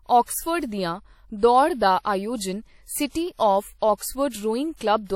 Oxford ਦੀਆਂ ਦੌੜ ਦਾ ਆਯੋਜਨ city of Oxford rowing club